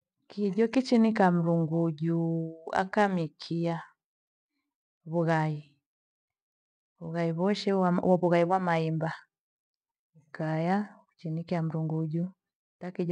Kijo kichinika mrungujuu akamikiya vughai. vughai voshe wo bugai wa maemba, mkaya chenikia runguju taa kijo